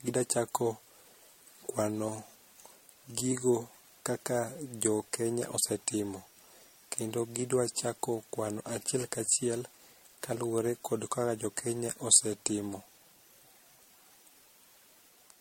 gidachako kwano gigo kaka jokenya osetimo kendo gidwachako kwano achiel kachiel kaluwore kod kaka jokenya osetimo.